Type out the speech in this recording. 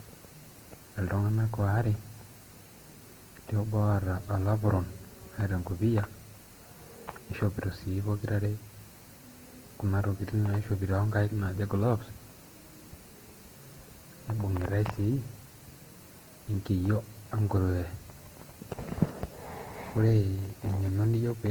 iltung'anak waare etii obo oota olapron neeta enkopiyia nishopito sii pokirare kuna tokitin naishopi tonkaik naaji gloves nibungitae sii enkiyio enkurue ore eng'eno niyieu